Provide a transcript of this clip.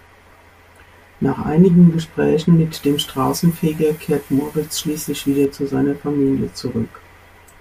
Nach einigen Gesprächen mit dem Straßenfeger kehrt Moritz schließlich wieder zu seiner Familie zurück.